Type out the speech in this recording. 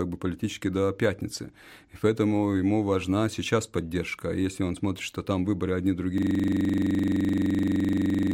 бы политически до пятницы. И поэтому ему важна сейчас поддержка. А если он смотрит, что там выборы одни, другие,